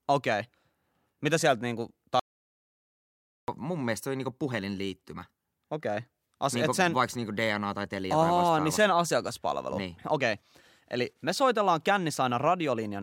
Okei. Okay. Mitä sieltä kuin, niinku niinku, mun mielestä se oli niinku puhelinliittymä. Okei. Okay. As- niinku sen... Vaikka niin DNA tai Telia Aa, tai vastaava. niin sen asiakaspalvelu. Niin. Okei. Okay. Eli me soitellaan kännissä aina radiolinjan